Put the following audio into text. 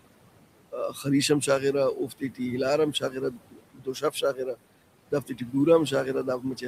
ا-ا خریش ہم شاغرہ اوفتے ٹی اِلار ہم شاغرہ، دُشف شاغرہ، دافتے ٹی بُورہ ہم شاغِرہ دا مچہ